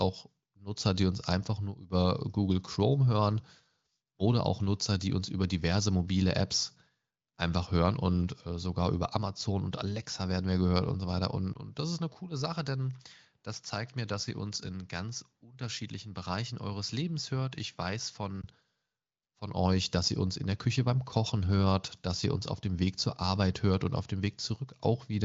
auch Nutzer, die uns einfach nur über Google Chrome hören oder auch Nutzer, die uns über diverse mobile Apps einfach hören und äh, sogar über Amazon und Alexa werden wir gehört und so weiter. Und, und das ist eine coole Sache, denn das zeigt mir, dass ihr uns in ganz unterschiedlichen Bereichen eures Lebens hört. Ich weiß von, von euch, dass ihr uns in der Küche beim Kochen hört, dass ihr uns auf dem Weg zur Arbeit hört und auf dem Weg zurück auch